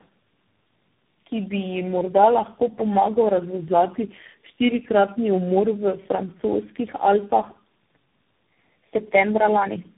ki bi jim morda lahko pomagal razvozlali štirikratni umor v francoskih Alpah septembra lani.